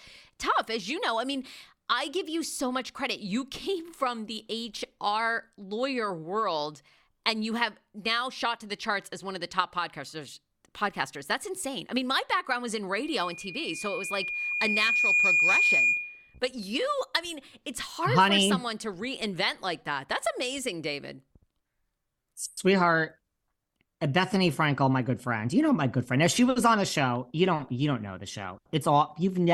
tough, as you know. I mean, I give you so much credit. You came from the HR lawyer world and you have now shot to the charts as one of the top podcasters podcasters. That's insane. I mean, my background was in radio and TV, so it was like a natural progression. But you, I mean, it's hard Honey, for someone to reinvent like that. That's amazing, David. Sweetheart, Bethenny Frankel, my good friend. You know my good friend. Now she was on the show. You don't you don't know the show. It's all you've